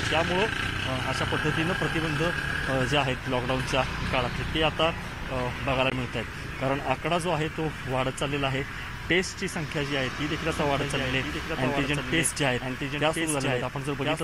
त्यामुळं अशा पद्धतीनं प्रतिबंध जे आहेत लॉकडाऊनच्या काळात ते आता बघायला मिळत आहेत कारण आकडा जो आहे तो वाढत चाललेला आहे टेस्टची संख्या जी आहे ती देखील आता वाढत चाललेली आहे अँटीजेन टेस्ट ज्या आहेत त्या सुरू झालेल्या आहेत आपण जर बघितलं